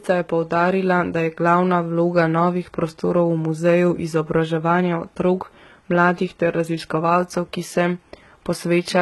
je poudarila, da je glavna vloga novih prostorov v muzeju izobraževanje otrok, mladih ter raziskovalcev, ki se posvečajo